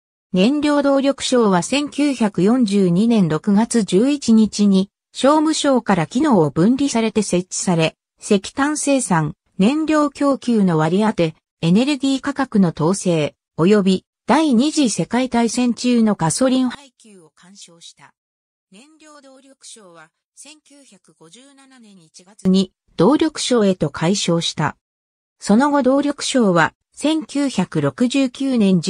燃料動力省は1942年6月11日に、商務省から機能を分離されて設置され、石炭生産、燃料供給の割り当て、エネルギー価格の統制、及び第二次世界大戦中のガソリン配給を干渉した。燃料動力省は1957年1月に動力省へと解消した。その後動力省は1969年